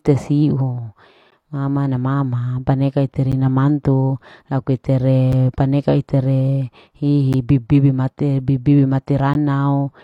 siu mamana-mama paneka iterina mantu laku itere paneka itere hihi bibi mate. bibi mate ranao